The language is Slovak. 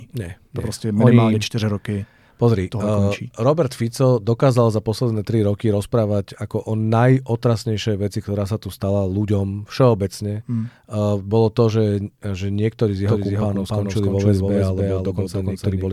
Nie, to nie. prostě minimálně oni, čtyři roky Pozri, uh, Robert Fico dokázal za posledné 3 roky rozprávať ako o najotrasnejšej veci, ktorá sa tu stala ľuďom všeobecne. Mm. Uh, bolo to, že, že niektorí z jeho kumpánov skončili vo väzbe alebo dokonca niektorí boli